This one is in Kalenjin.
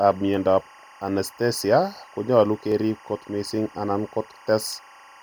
ap miondap anesthesia konyolu kerip kot missing amun tot kostets